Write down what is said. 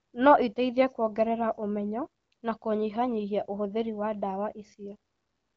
no iteithie kwongerera ũmenyo na kũnyihanyihia ũhũthĩri wa ndawa icio.